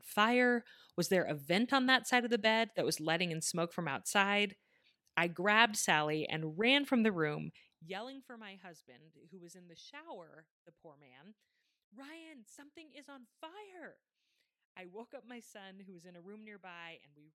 fire? Was there a vent on that side of the bed that was letting in smoke from outside? I grabbed Sally and ran from the room, yelling for my husband, who was in the shower, the poor man. Ryan, something is on fire! I woke up my son, who was in a room nearby, and we